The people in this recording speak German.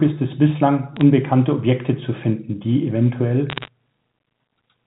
ist es bislang unbekannte Objekte zu finden, die evtl.